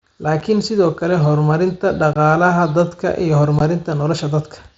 laakiin sidoo kale horumarinta dhaqaalaha dalka iyo horumarinta nolosha dadka.